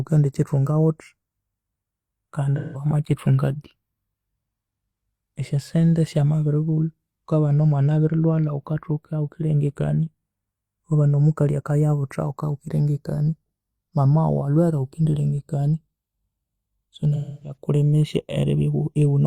ngawukindikyithunga ghuthi kandi ngawamakyithunga di, esyasente syamabiribulha, ghukabana omwana abirilhwalha, ghukathoka ghukilengekania, iwabana omukalhi akayabutha ghukabya ighukilengekania, mama waghu alhwere ghukindilengekania. So neru ikyakulemesya eribya ighu ighune